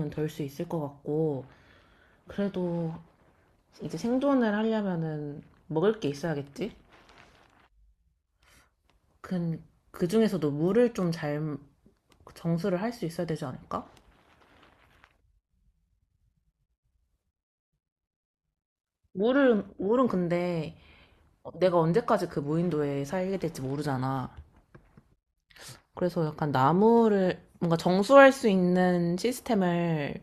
덜 수 있을 것 같고 그래도 이제 생존을 하려면은 먹을 게 있어야겠지? 그, 그 중에서도 물을 좀 잘 정수를 할 수 있어야 되지 않을까? 물은, 물은 근데 어, 내가 언제까지 그 무인도에 살게 될지 모르잖아. 그래서 약간 나무를 뭔가 정수할 수 있는 시스템을